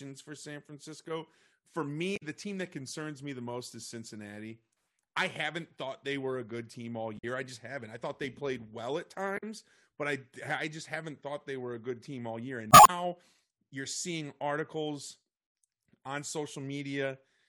for San Francisco. For me, the team that concerns me the most is Cincinnati. I haven't thought they were a good team all year. I just haven't. I thought they played well at times, but I I just haven't thought they were a good team all year. And now you're seeing articles on social media,